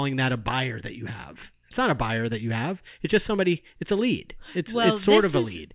calling that a buyer that you have. It's not a buyer that you have. It's just somebody. It's a lead. It's well, it's sort of a is, lead.